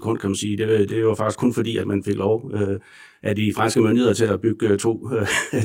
sekund, kan man sige. Det, det var faktisk kun fordi, at man fik lov øh, af de franske myndigheder til at bygge øh, to, øh,